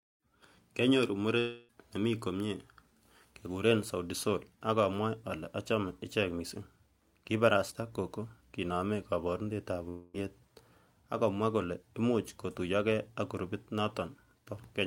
"Kianyoru mureni nemi komie kekuren Soutisol ak amwoe ale achame ichek missing,"Kibarasta Coco kinome koborunetab ureriet ak komwa kole imuch kotuyoge ak grupit noton bo Kenya.